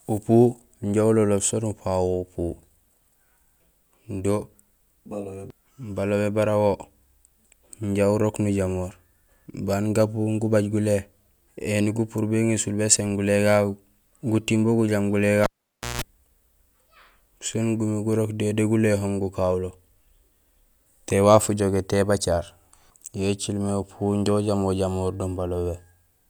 Upu injo uloloob sén upawo upu do balobé bara wo inja urok nujamoor baan gapu éni gubaj gulé éni gupuur béŋésul béséén gulé gagu gutiiŋ bo gujaam gulé sén gumi gurok déré guléhoom gukawulo té waaf ujogé té bacaar yo écilmé upu inja ujamoor jamoor do balobé.